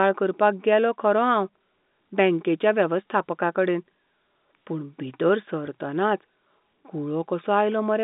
करपाक गेलों खरों हांव बॅंकेच्या वेवस्थापकाकडेन, पूण भितर सरतनाच गुळो कसो आयलो मरे